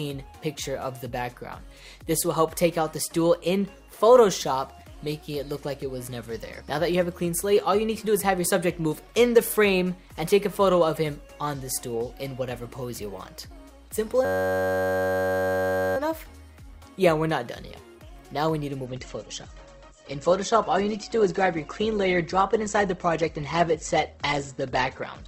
picture of the background. This will help take out the stool in Photoshop making it look like it was never there. Now that you have a clean slate, all you need to do is have your subject move in the frame and take a photo of him on the stool in whatever pose you want. Simple enough? Yeah, we're not done yet. Now we need to move into Photoshop. In Photoshop, all you need to do is grab your clean layer, drop it inside the project, and have it set as the background.